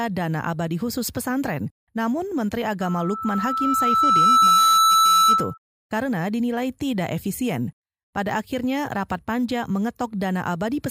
dana abadi khusus pesantren. Namun Menteri Agama Lukman Hakim Saifuddin menolak usulan itu karena dinilai tidak efisien. Pada akhirnya rapat panja mengetok dana abadi